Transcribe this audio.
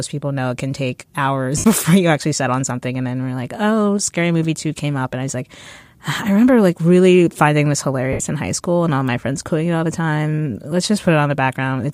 people know, it can take hours before you actually set on something. And then we're like, oh, Scary Movie 2 came up. And I was like, I remember like really finding this hilarious in high school and all my friends quoting it all the time. Let's just put it on the background. It's